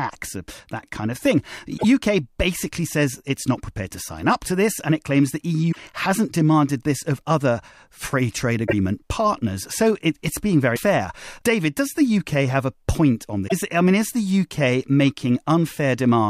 tax, that kind of thing. UK basically says it's not prepared to sign up to this and it claims the EU hasn't demanded this of other free trade agreement partners. So it, it's being very unfair. David, does the UK have a point on this? Is I mean, is the UK making unfair demands